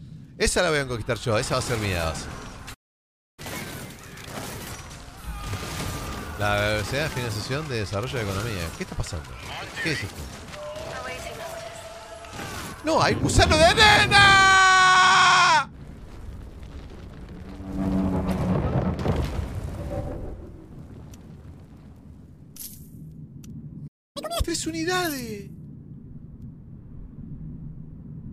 Esa la voy a conquistar yo, esa va a ser mía. La de Financiación de Desarrollo de Economía. ¿Qué está pasando? ¿Qué es esto? ¡No! ¡Hay gusano de NENA! ¡Me comió las tres unidades!